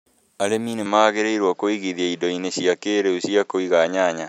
Arĩmi nĩ magĩrĩirũo kũigithia indo-inĩ cia kĩĩrĩu cia kũiga nyanya.